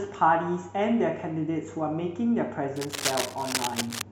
parties and their candidates who are making their presence felt online